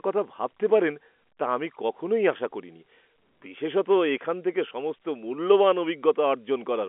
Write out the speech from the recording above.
কথা ভাবতে পারেন তা আমি কখনোই আশা করিনি, বিশেষত এখান থেকে সমস্ত মূল্যবান অভিজ্ঞতা অর্জন করার